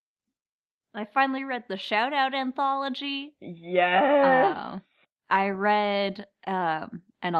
I finally read the Shout Out anthology. Yes. Uh, I read um, an